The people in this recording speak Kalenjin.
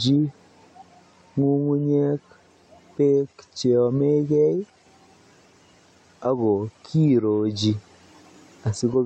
ng'ung'unyek beek cheyomeke ak ko kirochi asikobit